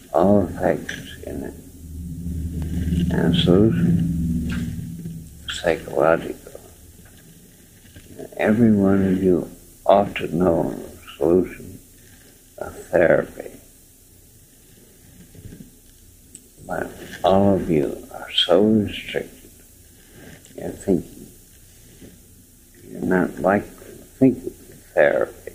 All facts in it. And solution, psychological. Every one of you ought to know the solution of therapy. But all of you are so restricted in thinking. You're not like thinking therapy.